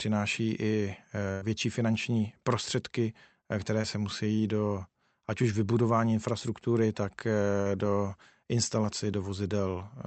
přináší i eh, větší finanční prostředky, eh, které se musí do ať už vybudování infrastruktury, tak do instalaci do vozidel